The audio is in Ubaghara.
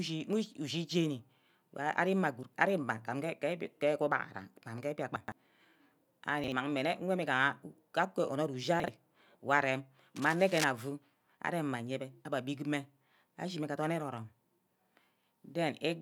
mme ushi jeni ari ima good, ari ima gaje ke ubaghara, gam ke biakpan, ari imang meh nne worna imigha kake onort ushi ari wor arem mme anegene afu arem-ma ayebe abbe agbid mme ashime ke adorn ero-rome then igwa,